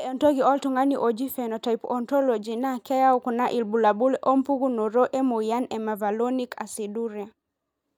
entoki oltungani ojii Phenotype Ontology na keyau kuna ilbulabul opukunoto emoyian mevalonic aciduria.